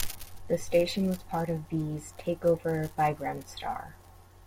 The station was part of V's takeover by Remstar.